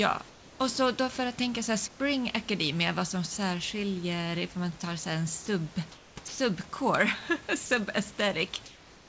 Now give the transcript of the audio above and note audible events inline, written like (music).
Ja. Och så då för att tänka så här Spring Academia, vad som särskiljer ifall man tar så här en sub, subcore, (laughs) sub-aesthetic